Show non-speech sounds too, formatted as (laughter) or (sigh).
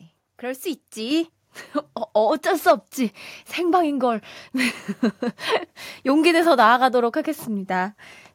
네. 그럴 수 있지. (laughs) 어, 어, 어쩔 수 없지. 생방인 걸. (laughs) 용기 내서 나아가도록 하겠습니다.